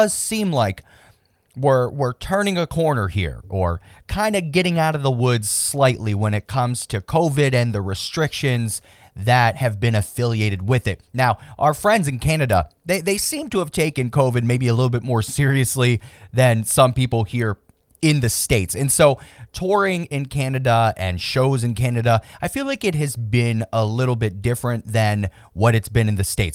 does seem like we're we're turning a corner here or kind of getting out of the woods slightly when it comes to COVID and the restrictions that have been affiliated with it. Now, our friends in Canada, they, they seem to have taken COVID maybe a little bit more seriously than some people here in the States. And so touring in Canada and shows in Canada, I feel like it has been a little bit different than what it's been in the States.